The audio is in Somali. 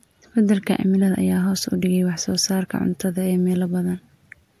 Isbeddelka cimilada ayaa hoos u dhigay wax soo saarka cuntada ee meelo badan.